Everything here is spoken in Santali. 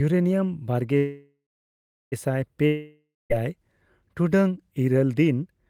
ᱭᱩᱨᱮᱱᱤᱭᱟᱢ ᱵᱟᱨᱜᱮᱥᱟᱭ ᱮᱭᱟᱭ ᱴᱩᱰᱟᱹᱜ ᱤᱨᱟᱹᱞ ᱫᱤᱱ